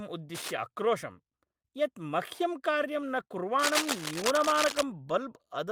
उद्दिश्य अक्रोशं यत् मह्यं कार्यं न कुर्वाणं न्यूनमानकं बल्ब्